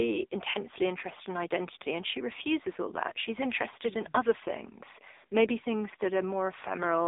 intensely interested in identity, and she refuses all that. She's interested in mm. other things, maybe things that are more ephemeral